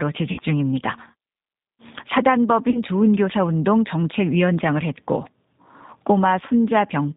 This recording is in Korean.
재직 중입니다. 사단법인 좋은 교사 운동 정책위원장을 했고 꼬마 손자